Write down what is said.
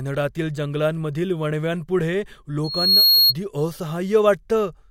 कॅनडातील जंगलांमधील वणव्यांपुढे लोकांना अगदी असहाय्य वाटतं.